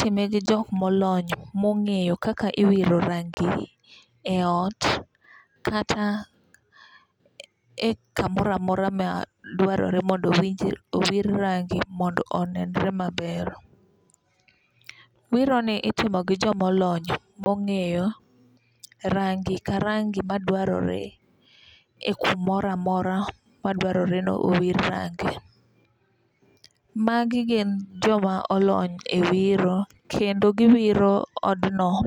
itime gi jok molony mong'eyo kaka iwiro rangi e ot kata e kamoro amora ma dwarore mondo owir rangi mondo onenre maber. Wiro ni itimo gi jomolony mong'eyo rangi ka rangi madwarore e kumoro amora ma dwarore ni owir rangi. Magi gin joma olony e wiro kendo giwiro od no